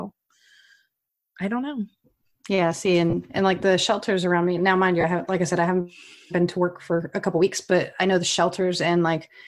I don't know. Yeah, see, and and like the shelters around me now, mind you, I have like I said, I haven't been to work for a couple weeks, but I know the shelters and like